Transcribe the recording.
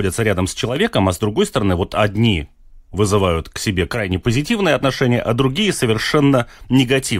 находятся рядом с человеком, а с другой стороны, вот одни вызывают к себе крайне позитивное отношение, а другие совершенно негативное.